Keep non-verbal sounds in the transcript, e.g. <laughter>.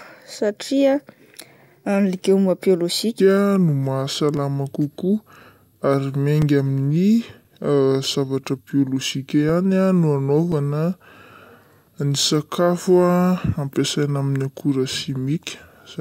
satrià <noise> ny legioma biôlojika no mahasalama kokoa ary miainga amin'ny <hesitation> zavatra biolojika ihany ah no anaovana ny sakafo ampiasana amin'ny akora simika